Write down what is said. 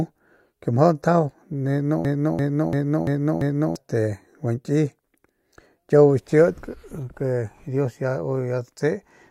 ke mjau ntjajau jikan nukan gua ñkiy kiau bu xikidk u este diosu ya datse